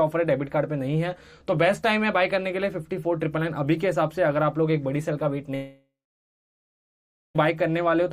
offer है debit card पर नहीं है तो बेस्ट टाइम है बाय करने के लिए फिफ्टी फोर ट्रिपल नाइन अभी के हिसाब से अगर आप लोग एक बड़ी सेल का वेट बाय करने वाले हो तो